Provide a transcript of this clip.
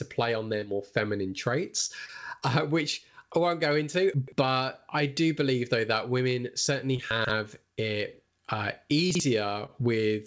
play on their more feminine traits, uh, which I won't go into, but I do believe though that women certainly have it uh, easier with